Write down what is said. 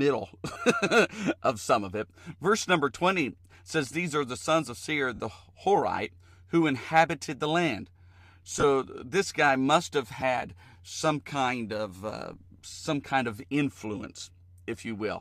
middle of some of it. Verse number 20 says, These are the sons of Seir the Horite who inhabited the land. So this guy must have had some kind of uh, some kind of influence, if you will.